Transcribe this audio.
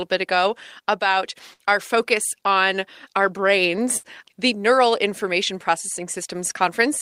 bit ago about our focus on our brains. The Neural Information Processing Systems Conference